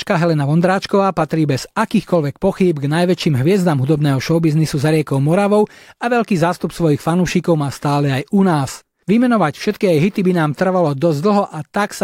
Helena Vondráčková patrí bez akýchkoľvek pochýb k najväčším hviezdam hudobného showbiznisu za riekou Moravou a veľký zástup svojich fanúšikov má stále aj u nás. Vymenovať všetky jej hity by nám trvalo dosť dlho a tak sa